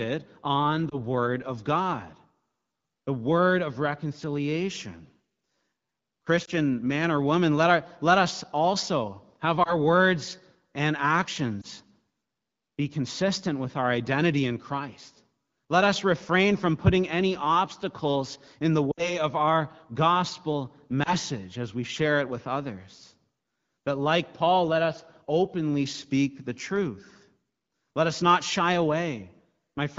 on the Word of God, the Word of reconciliation. Christian man or woman, let, our, let us also have our words and actions be consistent with our identity in Christ. Let us refrain from putting any obstacles in the way of our gospel message as we share it with others. That, like Paul, let us openly speak the truth. Let us not shy away. My